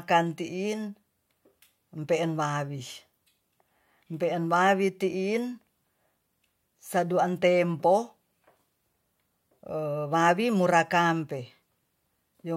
makang tiin empeen wabis empeen wabi tiin saduaan tempo wabi murakampe yung